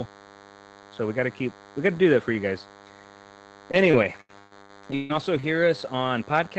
So we got to keep we got to do that for you guys. Anyway, you can also hear us on